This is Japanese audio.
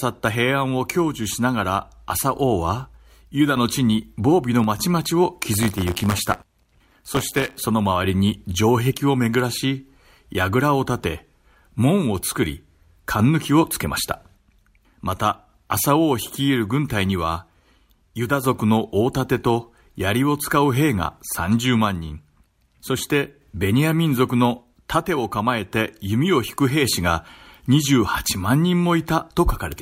さった平安を享受しながら、朝王は、ユダの地に防備の町々を築いて行きました。そしてその周りに城壁を巡らし、櫓を建て、門を作り、勘抜きをつけました。また、朝王率いる軍隊には、ユダ族の大盾と槍を使う兵が30万人、そしてベニヤ民族の盾を構えて弓を引く兵士が28万人もいたと書かれて